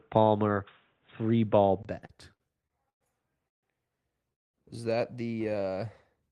Palmer three ball bet. Is that the? Uh,